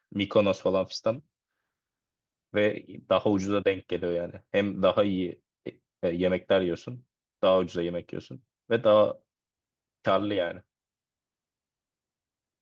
Mikonos falan fistan. Ve daha ucuza denk geliyor yani. Hem daha iyi e, e, yemekler yiyorsun. Daha ucuza yemek yiyorsun. Ve daha karlı yani.